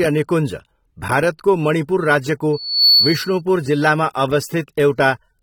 निकुञ्ज भारतको मणिपुर राज्यको विष्णुपुर जिल्लामा अवस्थित एउटा